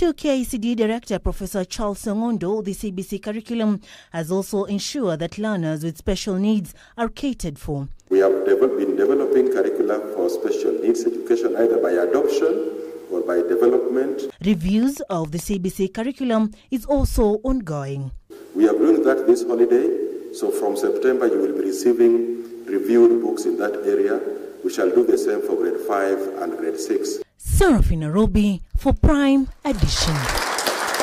to KICD Director Professor Charles Ong'ondo, the CBC curriculum has also ensured that learners with special needs are catered for. We have been developing curricula for special needs education either by adoption or by development. Reviews of the CBC curriculum is also ongoing. We are doing that this holiday, so from September you will be receiving reviewed books in that area we shall do the same for grade 5 and grade 6. Seraphina Roby for Prime Edition.